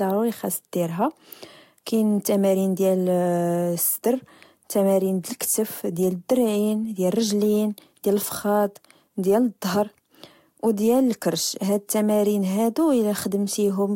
ضروري خاص ديرها، كين تمارين ديال الصدر، تمارين دالكتف، ديال الدرعين، ديال الرجلين، ديال الفخاض، ديال الظهر وديال الكرش، هاد التمارين هادو إلا خدمتيهم